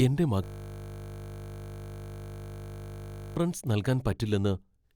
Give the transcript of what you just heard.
എന്റെ മകന്റെ റഫറൻസ് നൽകാൻ പറ്റില്ലെന്ന്